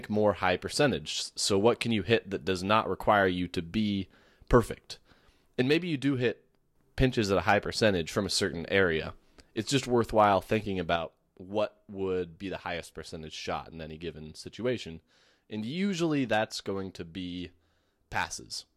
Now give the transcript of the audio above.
more high percentage. So what can you hit that does not require you to be perfect? And maybe you do hit pinches at a high percentage from a certain area. It's just worthwhile thinking about what would be the highest percentage shot in any given situation. And usually that's going to be passes,